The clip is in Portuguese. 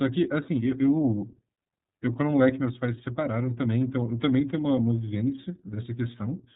que, assim, eu, eu, eu quando moleque, meus pais se separaram também, então eu também tenho uma, uma vivência dessa questão.